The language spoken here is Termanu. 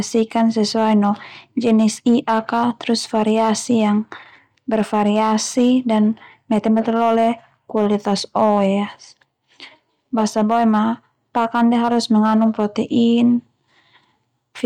sesuai no jenis i'ak a, terus variasi yang bervariasi dan mete matlalole kualitas oe a basa boe ma pakan ndia hrus mengandung protein